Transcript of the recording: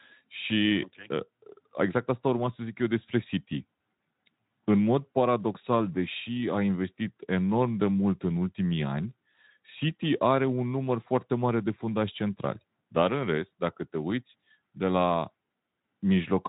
Și okay. exact asta urmează să zic eu despre City. În mod paradoxal, deși a investit enorm de mult în ultimii ani, City are un număr foarte mare de fundași centrali. Dar în rest, dacă te uiți, de la mijlocașul